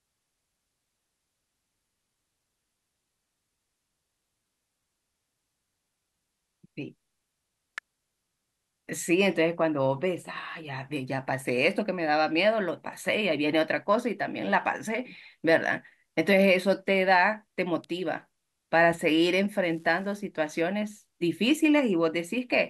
sí, sí, entonces cuando vos ves, ah, ya, ve- ya pasé esto que me daba miedo, lo pasé y ahí viene otra cosa y también la pasé, ¿verdad? Entonces eso te da, te motiva para seguir enfrentando situaciones difíciles y vos decís que